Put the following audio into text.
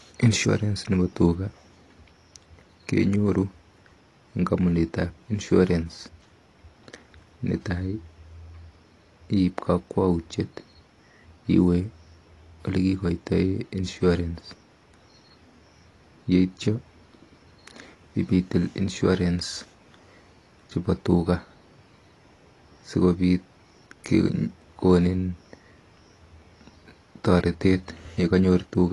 insurance[cs nepo tuga kenyoru eng kampunitap insurance. Netai iip kakwoutiet iwe olekikoitoe insurance yeityo ipitil insurance chepo tuga sikobit kekonin toretet yekanyor tuga